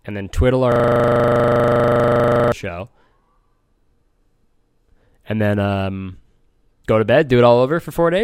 and then twiddle our show. And then um, go to bed, do it all over for four days,